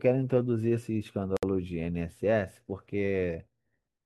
quero introduzir esse escândalo de INSS porque